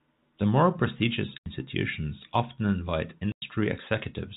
The more prestigious institutions often invite industry executives